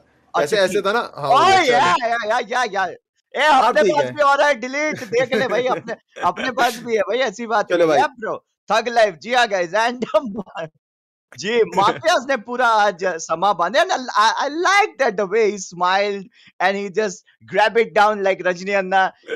अच्छा ऐसे ऐसे था तो ना हाँ, ओ या या या या या ए अपने पास भी हो रहा है डिलीट देख ले भाई अपने अपने पास भी है भाई ऐसी बात है ब्रो थग लाइफ जिया गाइस एंड जी माफियाज ने पूरा आज समा बांधे and I like that the way he smiled and he just grab it down like Rajni Anna